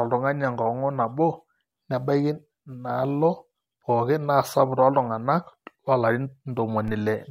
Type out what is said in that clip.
oltung'ani enkong'u nabo nebaiki inaaloo pooki naa sapuk tooltung'anak loolarin ntomoni ile